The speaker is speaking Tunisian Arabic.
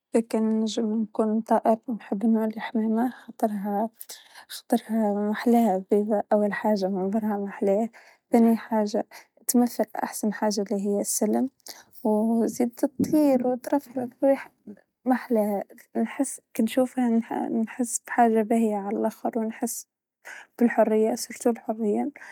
أختار أكون عقاب، نظرتة للفريسة لحالها جصة جصة، النظرة تبع إنجباضه عليها، يوم يمسكها مشان ياكلها، هاي العقاب سبحان اللي خلقه. جصة لحاله في عالم الطيور، جتي وجفتة تحسة ملك واجف